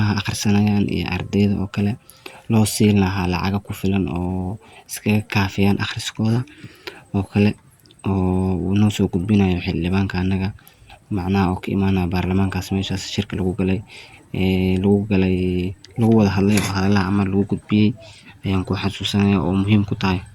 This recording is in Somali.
aqrisanayan ay ardayda oo kale loosini lahaa lacago kufilaan oo iskaga kafiyan aqriskodha oo kale oo nosogudbinayo xiliwan kaniga macanaha oo kii imanayo barlamanka meshas shirka loogo galay ee logowadhadle wax yalahan camaal laguqudbiye ayan kuxasusanayo oo muhiim kutahay.